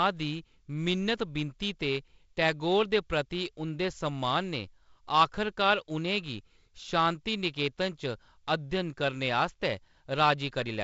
दी मिन्नत-बिनती ते टैगोर दे प्रति उंʼदे सम्मान ने आखरकार उʼनें गी शांति निकेतन च अध्ययन करने आस्तै राजी करी